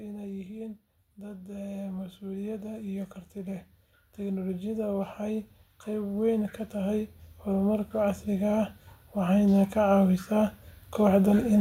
inay yihiin dad masuuliyad iyo karti leh. Tiknoolajiyadani waxay qayb weyn ka tahay horumarka casriga ah waxayna ka caawisaa kooxahan